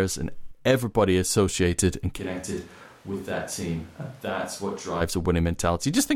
and everybody associated and connected with that team. And uh, that's what drives a winning mentality. Just think